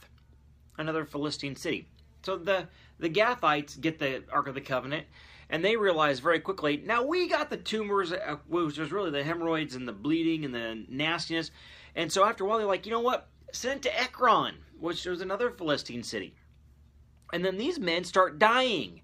another Philistine city. So the, the Gathites get the Ark of the Covenant, and they realize very quickly, now we got the tumors, uh, which was really the hemorrhoids and the bleeding and the nastiness. And so after a while, they're like, you know what? Send it to Ekron, which was another Philistine city. And then these men start dying